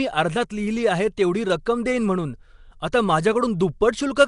मी अर्जात लिहिली आहे तेवढी रक्कम देईन म्हणून. आता माझ्याकडून दुप्पट शुल्क